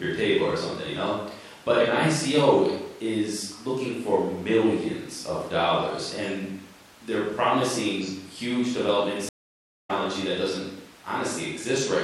your table or something, you know. But yeah. an ICO is looking for millions of dollars, and they're promising huge developments technology that doesn't honestly exist right